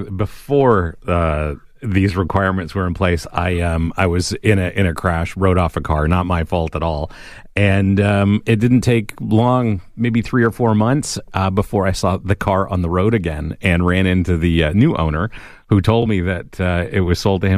before uh, these requirements were in place, I um I was in a in a crash, rode off a car, not my fault at all, and um, it didn't take long, maybe three or four months, uh, before I saw the car on the road again and ran into the uh, new owner, who told me that uh, it was sold to him